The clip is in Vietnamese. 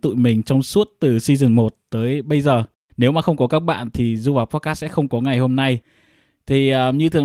tụi mình trong suốt từ season 1 tới bây giờ Nếu mà không có các bạn thì Du Học Podcast sẽ không có ngày hôm nay Thì uh, như thường